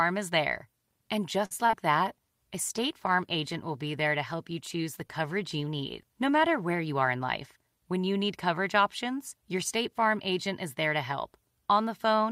Farm is there. And just like that, a State Farm agent will be there to help you choose the coverage you need, no matter where you are in life. When you need coverage options, your State Farm agent is there to help, on the phone